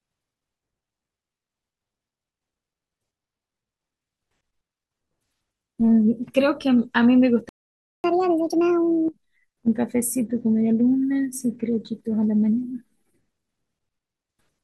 Mm, creo que a mí me gustaría desayunar un, un cafecito con media luna y criollitos a la mañana.